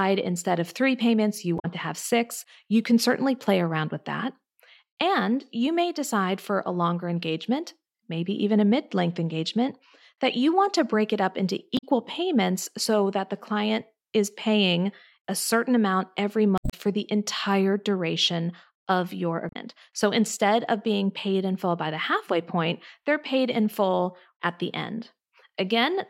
instead of three payments, you want to have six. You can certainly play around with that. And you may decide for a longer engagement, maybe even a mid length engagement, that you want to break it up into equal payments so that the client is paying a certain amount every month for the entire duration of your agreement. So instead of being paid in full by the halfway point, they're paid in full at the end. Again,